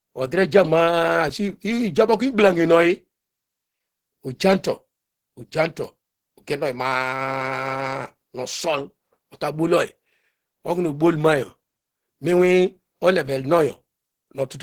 Odrejama a ijabo iglema noyi ojanto ojanto okienoyi ma- a- a- a nu osol vata boloyi oknu obolmayo mi inwi olevlenoyo nu otutu